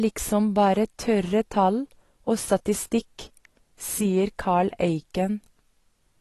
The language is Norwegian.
liksom bare tørre tall og statistikk, sier Karl Eiken.